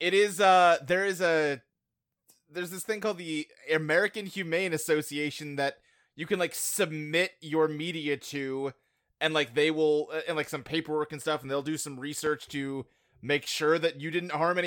It is. Uh, there is a there's this thing called the American Humane Association that you can like submit your media to and like they will uh, and like some paperwork and stuff and they'll do some research to make sure that you didn't harm any